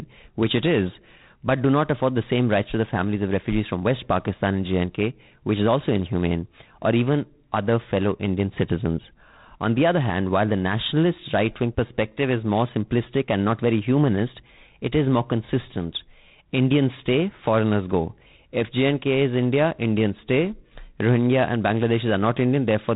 which it is, but do not afford the same rights to the families of refugees from West Pakistan and JNK, which is also inhumane, or even other fellow Indian citizens. On the other hand, while the nationalist right wing perspective is more simplistic and not very humanist, it is more consistent. Indians stay, foreigners go. If JNK is India, Indians stay. Rohingya and Bangladeshis are not Indian, therefore